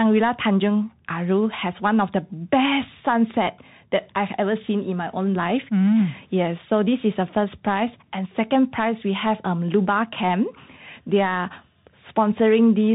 Shangri-La Tanjung Aru has one of the best sunset that I've ever seen in my own life. Mm. Yes, so this is the first prize. And second prize, we have um, Luba Camp. They are sponsoring this